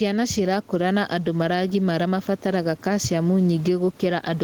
Ciana cirakũra na andũ maragimara mabataraga calcium nyingĩ gũkĩra andũ